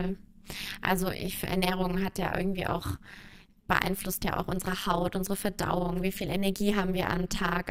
Also ich, für Ernährung hat ja irgendwie auch beeinflusst ja auch unsere Haut, unsere Verdauung, wie viel Energie haben wir am Tag.